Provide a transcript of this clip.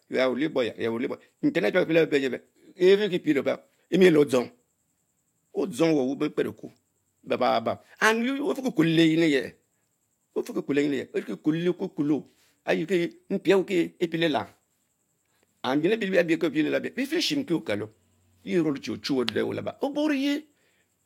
leborya, inter are be pia ke pie, efre kie pie le pis omelekper evangeli odjoul ekwo ba ba bab, and efieki lewolo lemyin ehh yeh efikie kwelo le nyin eye, oriekie kuloh leh ekukwole, mpie weh kie ikwolo Leh letam, and you the be pse eye befisikia okolo he muodеcій осна aden laba OLEVEYE